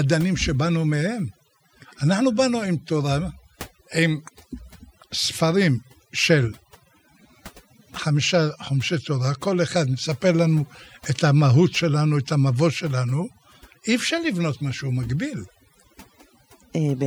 לאדנים שבאנו מהם. אנחנו באנו עם תורה, עם ספרים של חמישה חומשי תורה, כל אחד מספר לנו את המהות שלנו, את המבוא שלנו, אי אפשר לבנות משהו מקביל. אה,